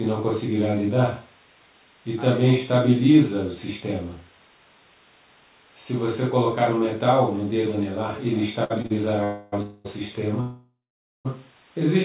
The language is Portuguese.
não conseguirá lidar. E também estabiliza o sistema. Se você colocar um metal no dedo anelar, ele estabilizará o sistema. Existem